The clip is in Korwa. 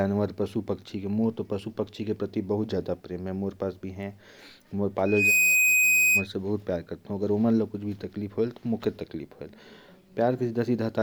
है जिसे हम पाले रखते हैं, अगर उसे कोई तकलीफ होती है, तो हमें भी दुःख